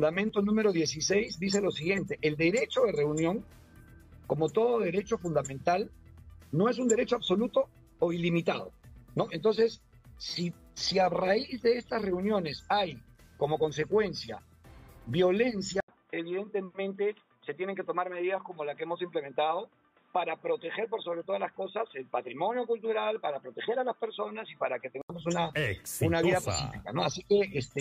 fundamento número 16 dice lo siguiente, el derecho de reunión, como todo derecho fundamental, no es un derecho absoluto o ilimitado. Entonces, si, si a raíz de estas reuniones hay como consecuencia violencia, evidentemente se tienen que tomar medidas como la que hemos implementado para proteger por sobre todas las cosas el patrimonio cultural, para proteger a las personas y para que tengamos una, una vida pacífica. Así que